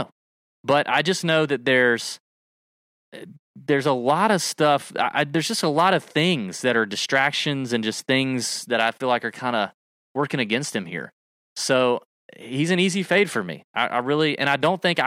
but i just know that there's eh, there's a lot of stuff I, there's just a lot of things that are distractions and just things that i feel like are kind of working against him here so he's an easy fade for me I, I really and i don't think i